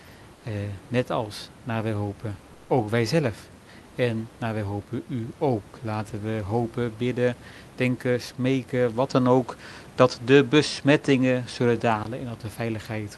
Eh, net als, naar wij hopen, ook wij zelf. En naar wij hopen u ook. Laten we hopen, bidden, denken, smeken, wat dan ook, dat de besmettingen zullen dalen en dat de veiligheid